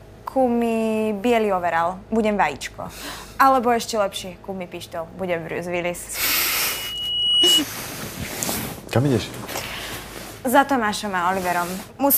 Kumi bielý overal. Budem vajíčko. Alebo ešte lepšie, kumi pištol. Budem Bruce Willis. Kam ideš? Za Tomášom a Oliverom. Musím